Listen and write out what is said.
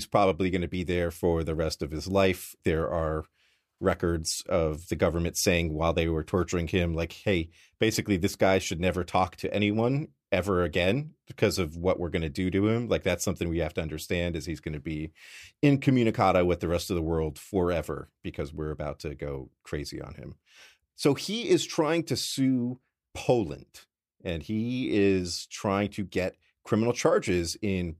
probably going to be there for the rest of his life. There are records of the government saying while they were torturing him, like, hey, basically, this guy should never talk to anyone ever again because of what we're going to do to him. Like that's something we have to understand is he's going to be incommunicado with the rest of the world forever because we're about to go crazy on him. So he is trying to sue Poland and he is trying to get criminal charges in